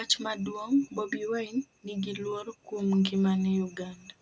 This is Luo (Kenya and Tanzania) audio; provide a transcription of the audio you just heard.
wach maduong' Bobi Wine nigiluor kuom ngimane, Uganda